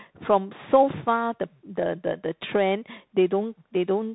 from so far the the the the trend they don't they don't